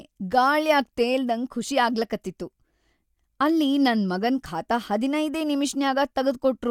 ಗಾಳ್ಯಾಗ್‌ ತೇಲ್ದಂಗ್ ಖುಷಿ ಆಗ್ಲಕತ್ತಿತ್ತು, ಅಲ್ಲಿ ನನ್‌ ಮಗಂದ್‌ ಖಾತಾ ಹದನೈದೇ ನಿಮಿಷ್ನ್ಯಾಗ ತಗದ್ಕೊಟ್ರು.